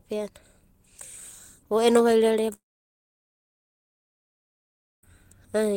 kapeana, vo eno vairearea, Ai